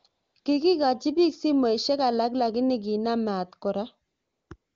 Kigikachi biik simosyek alak lakini kinam maat kora